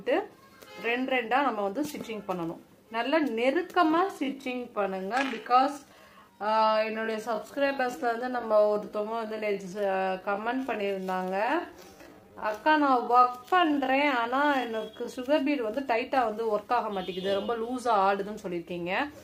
விட்டு ரெண்டு ரெண்டாக நம்ம வந்து ஸ்டிச்சிங் பண்ணணும் நல்லா நெருக்கமாக ஸ்டிச்சிங் பண்ணுங்கள் பிகாஸ் என்னுடைய வந்து நம்ம ஒருத்தவங்க வந்து நேற்று கமெண்ட் பண்ணியிருந்தாங்க அக்கா நான் ஒர்க் பண்ணுறேன் ஆனால் எனக்கு சுகர் பீட் வந்து டைட்டாக வந்து ஒர்க் ஆக மாட்டேங்குது ரொம்ப லூஸாக ஆடுதுன்னு சொல்லியிருக்கீங்க